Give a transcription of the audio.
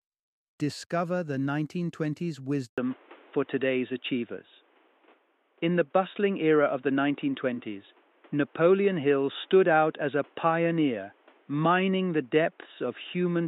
Discover the 1920s wisdom for today's achievers. In the bustling era of the 1920s, Napoleon Hill stood out as a pioneer, mining the depths of human